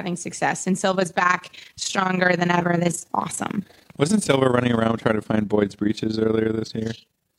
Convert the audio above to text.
having success and Silva's back stronger than ever. That's awesome. Wasn't Silva running around trying to find Boyd's breeches earlier this year?